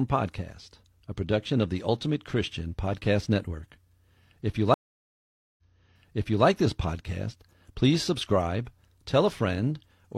Podcast, a production of the Ultimate Christian Podcast Network. If you like this podcast, please subscribe, tell a friend,